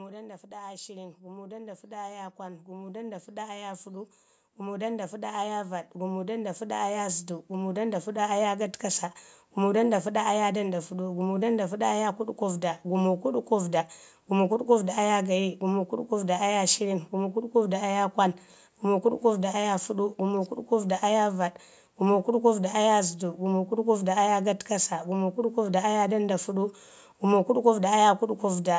Dandafuɗu aya shirin, gumu Dandafuɗu aya kwan, gumu Dandafuɗu aya fuɗu, gumu Dandafuɗu aya vaɗ, gumu Dandafuɗu aya zədu, gumu Dandafuɗu aya gatkasa, gumu Dandafuɗu aya Dandafuɗu, gumu Dandafuɗu aya kuɗkufda, gumu kuɗkufda, gumu kuɗkufda aya gayi, gumu kuɗkufda aya shirin, gumu kuɗkufda aya kwan, gumu kuɗkufda aya fuɗu, gumu kuɗkufda aya vaɗ, gumu kuɗkufda aya zədu, gumu kuɗkufda aya gatkasa, gumu kuɗkufda aya Dandafuɗu, gumu kuɗkufda aya kuɗkufda,